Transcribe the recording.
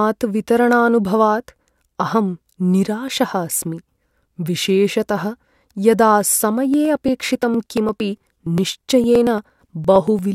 वितरणानुभवात् अहं निराशः अस्मि, विशेषतः यदा समये अपेक्षितं किमपि निश्चयेन